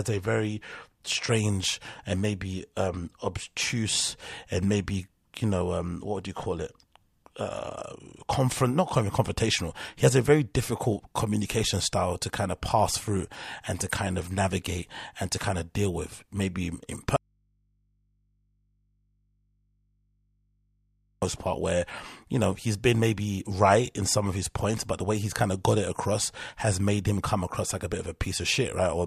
a very strange and maybe um, obtuse and maybe, you know, um, what would you call it? uh, confront, not confrontational. He has a very difficult communication style to kind of pass through and to kind of navigate and to kind of deal with, maybe in personal most part, where you know he's been maybe right in some of his points, but the way he's kind of got it across has made him come across like a bit of a piece of shit, right, or a